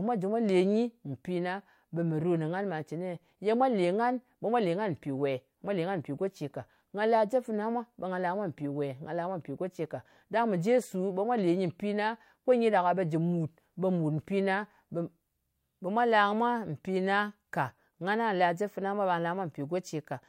mwa jɨ mwa le nyɨ mpi na ɓe me ɗo ngan ɓa cɨn-e? Ye mwa lè ngan ɓe mwa lè ngan mpì we? Mwa lè ngan mpì go ce ka. Nga la jep fana mwa, ɓe mga la mwa mpi we? Nga la mwa mpì go ce ka. Ɗang mɨ jesu, ɓe mwa lè nyɨ mpi na. Ko nyi ɗak a ɓe jɨ mut, ɓè mut mpi na. Ɓe ɓe mwa la mwa mpì na ka. Nga na la jep fana mwa, ɓe nga la mwa mpì go ce ka.